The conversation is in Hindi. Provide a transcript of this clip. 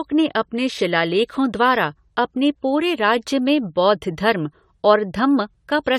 ने अपने शिलालेखों द्वारा अपने पूरे राज्य में बौद्ध धर्म और धम्म का